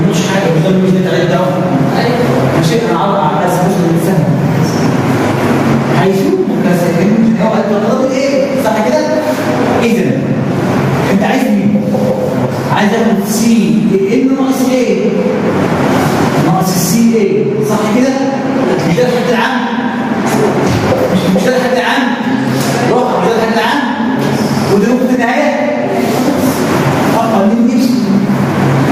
اذا انت عايز مين؟ عايز اخد سي ايه ام ناقص ايه؟ ناقص السي ايه صح كده؟ مش ده الحد العام؟ مش ده الحد العام؟ روح مش ده الحد العام؟ ودي نقطة النهاية؟ اقرا من نفسي